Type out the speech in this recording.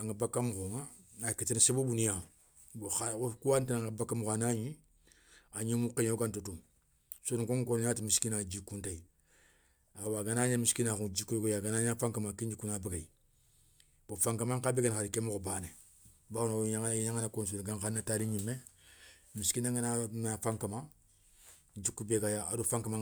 aŋa baka mokhoŋa a kiténé sobobou niya bon, kha wonka yatini aŋa baka mokho ana gni, agni moukhé gna woganta tou. Soninko ŋa kono i na ti miskina djikoun téye, awa gana gna miskinakhou djikou yogo yéyi agana gna fankama ken djikou na beugéye, bon fankama nkha bé guéni khadi ké mokho bané, bawoni i ya gnaŋana kono soninka nkhané tali gnimé. Miskina ngana gna fankama djikou bé gayi ado fankaman